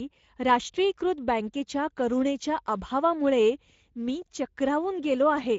राष्ट्रीयीकृत बँकेच्या करुणेच्या अभावामुळे मी चक्रावून गेलो आहे.